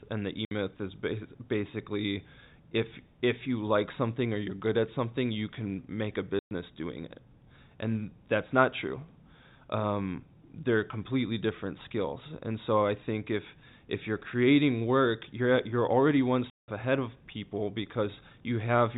and The E Myth is bas- basically if if you like something or you're good at something, you can make a business doing it, and that's not true. Um, they're completely different skills, and so I think if if you're creating work, you're at, you're already one step ahead of people because you have